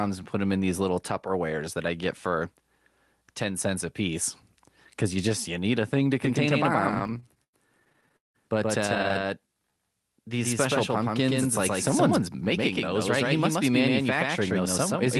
and put them in these little Tupperwares that I get for 10 cents a piece because you just you need a thing to contain a bomb but uh, these special pumpkins, it's like someone's making those, right? He must be manufacturing those some is he carving these